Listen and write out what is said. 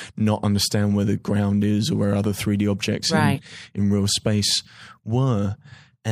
not understand where the ground is or where other 3D objects right. in, in real space were.